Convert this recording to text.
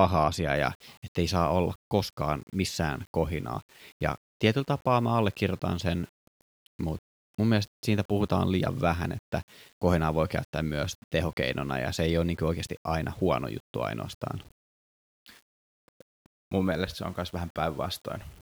paha asia ja että ei saa olla koskaan missään kohinaa. Ja tietyllä tapaa mä allekirjoitan sen, mutta mun mielestä siitä puhutaan liian vähän, että kohinaa voi käyttää myös tehokeinona ja se ei ole niin oikeasti aina huono juttu ainoastaan. Mun mielestä se on myös vähän päinvastoin.